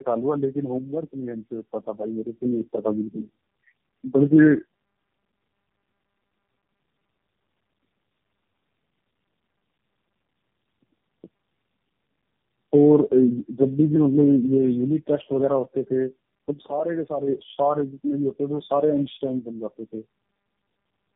खा लूंगा लेकिन होमवर्क नहीं हमसे होता था भाई मेरे से नहीं होता था बिल्कुल बल्कि और जब भी भी मतलब ये यूनिट टेस्ट वगैरह होते थे तब सारे के सारे सारे जितने भी होते थे सारे आइंस्टाइन बन जाते थे